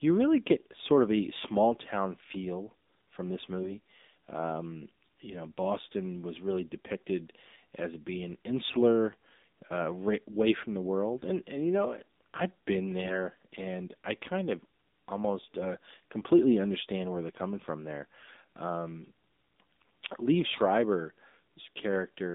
you really get sort of a small town feel from this movie. Um, you know, Boston was really depicted as being insular, uh, away from the world, and and you know, I've been there, and I kind of almost uh, completely understand where they're coming from there. Um, Liev Schreiber's character